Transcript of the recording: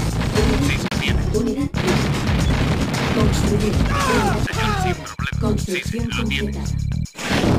completa. Sí, lo tiene. Unidad lista. Construyendo. Unidad Señor, sin problema. Construcción sí, lo tiene. No